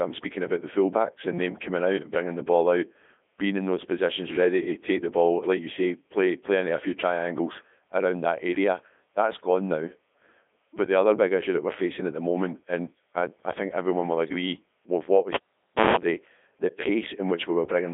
I'm speaking about the fullbacks and them coming out and bringing the ball out, being in those positions ready to take the ball, like you say, play play into a few triangles around that area. That's gone now. But the other big issue that we're facing at the moment, and I, I think everyone will agree with what we've Saturday, the pace in which we were bringing